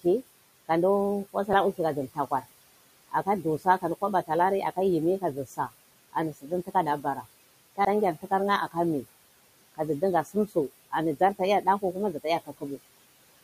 uhi ka dzi ntakwai aka dusa kadin kabwa talarin akayimi ka dzi sa ani su tu ntika adabara ntata ngyar ntikur nye akamu ka dzu dinga sum sa ani dzur at a ya daku huma dzata yel kukubu